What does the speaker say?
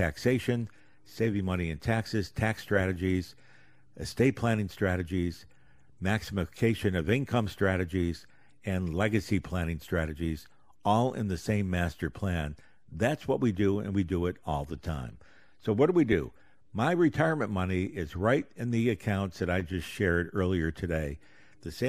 taxation, saving money in taxes, tax strategies, estate planning strategies, maximization of income strategies and legacy planning strategies all in the same master plan. That's what we do, and we do it all the time. So, what do we do? My retirement money is right in the accounts that I just shared earlier today. The same